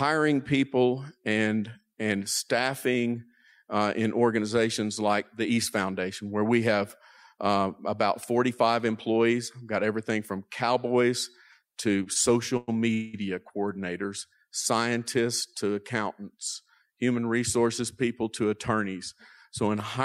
hiring people and and staffing uh, in organizations like the East Foundation, where we have uh, about 45 employees, I've got everything from cowboys to social media coordinators, scientists to accountants, human resources people to attorneys. So in